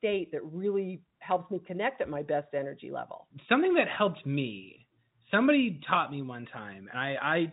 state that really helps me connect at my best energy level something that helped me somebody taught me one time and i i